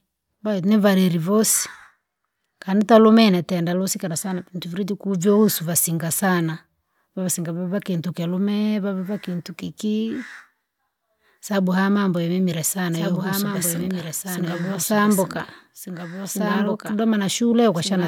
nivaveri vosi. kanitalumine sana yahusu vasinga sana vasinga vare vakintu. kilumee vave vakintu kiki kwasababu haha mambo yamemire sana yohusu vasinga. vasinga vosambukaa msinga vearidoma na shule wakashana